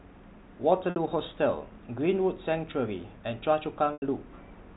Waterloo Hostel Greenwood Sanctuary and Choa Chu Kang Loop